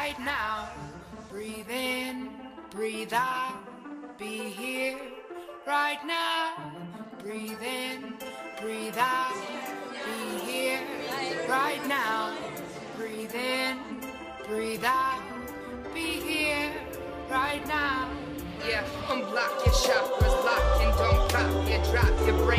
right now. Breathe in, breathe out, be here right now. Breathe in, breathe out, be here right now. Breathe in, breathe out right now. Yeah, unblock your chakras, lock and don't pop your drop your brain